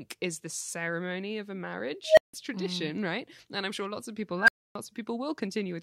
is the ceremony of a marriage its tradition, mm. right? And I'm sure lots of people lots of people will continue a